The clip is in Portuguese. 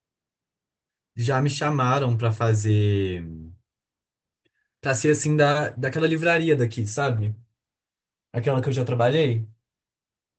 Já me chamaram pra fazer. Pra ser assim, da, daquela livraria daqui, sabe? Aquela que eu já trabalhei.